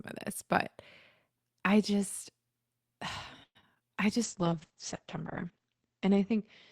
of this, but I just, I just love September. And I think,